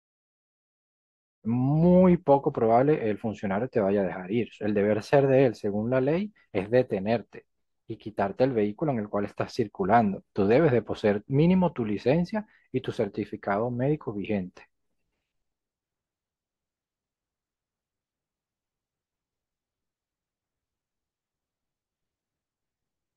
y no tienes la licencia, muy poco probable el funcionario te vaya a dejar ir. El deber ser de él, según la ley, es detenerte y quitarte el vehículo en el cual estás circulando. Tú debes de poseer mínimo tu licencia y tu certificado médico vigente.